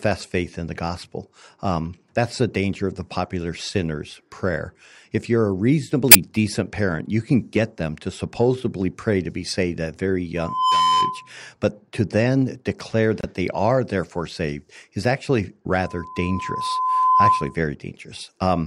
profess faith in the gospel. Um, that's the danger of the popular sinner's prayer. If you're a reasonably decent parent, you can get them to supposedly pray to be saved at a very young, young age. But to then declare that they are therefore saved is actually rather dangerous, actually, very dangerous. Um,